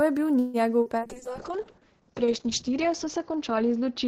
je bil njegov peti zakon, prejšnji štirje so se končali z